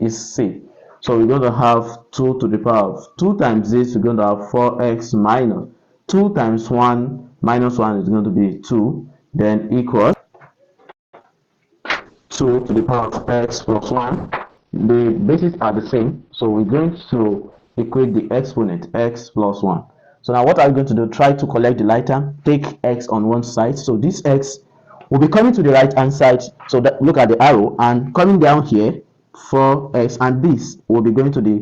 is c so we're going to have 2 to the power of 2 times this we're going to have 4x minus 2 times 1 minus 1 is going to be 2 then equals 2 to the power of x plus 1 the bases are the same so we're going to equate the exponent x plus 1 so now what are we going to do try to collect the lighter take x on one side so this x we'll be coming to the right hand side so that look at the arrow and coming down here for s and this will be going to the